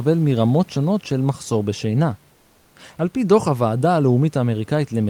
סובל מרמות שונות של מחסור בשינה. על פי דוח הוועדה הלאומית האמריקאית